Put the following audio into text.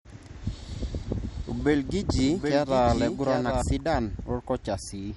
Ubelgiji keta laiguranak sidan wokocha sii.